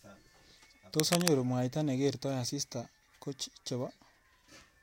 Tos anyoru mwaita nekertoi asista koch chebo?